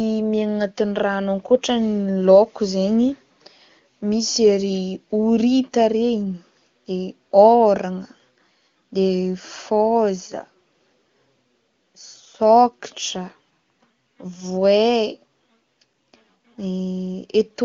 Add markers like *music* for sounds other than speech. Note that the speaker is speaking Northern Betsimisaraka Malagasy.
miaigny agnatin'ny rano akao, akoatran'ny lôko zegny misy e ry horita regny, i ôrana, de fôza, sokatra, voay, i *hesitation* etoile